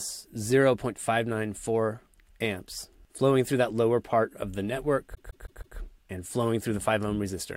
us 0.594 amps flowing through that lower part of the network and flowing through the 5 ohm resistor.